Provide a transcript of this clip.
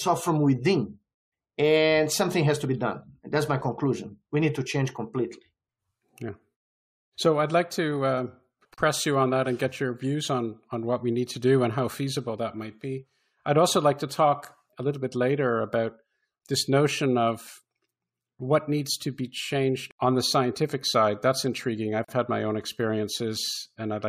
saw from within. And something has to be done. And that's my conclusion. We need to change completely. Yeah. So I'd like to uh, press you on that and get your views on, on what we need to do and how feasible that might be. I'd also like to talk a little bit later about this notion of what needs to be changed on the scientific side. That's intriguing. I've had my own experiences, and I'd